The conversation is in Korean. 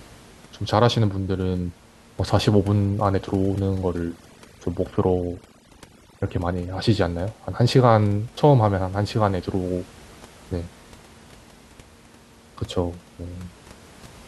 좀 잘하시는 분들은 뭐 45분 안에 들어오는 거를 좀 목표로 이렇게 많이 하시지 않나요? 한 1시간, 처음 하면 한 1시간에 들어오고, 네, 그쵸. 네.